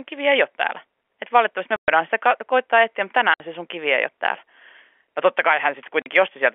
kivi ei ole täällä. Että valitettavasti me voidaan sitä koittaa etsiä, mutta tänään se sun kivi ei ole täällä. No totta kai hän sitten kuitenkin osti sieltä